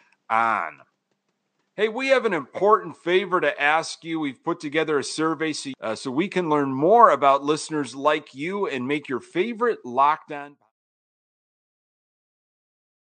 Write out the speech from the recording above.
on. Hey, we have an important favor to ask you. We've put together a survey so, uh, so we can learn more about listeners like you and make your favorite Locked On podcasts even better. Uh, this is